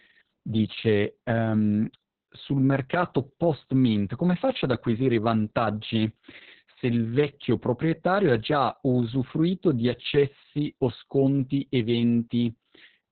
dice, um, sul mercato post-mint, come faccio ad acquisire i vantaggi se il vecchio proprietario ha già usufruito di accessi o sconti, eventi